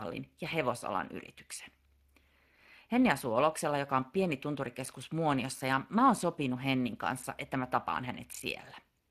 ja hevosalan yrityksen. Henni asuu Oloksella, joka on pieni tunturikeskus Muoniossa, ja mä oon sopinut Hennin kanssa, että mä tapaan hänet siellä.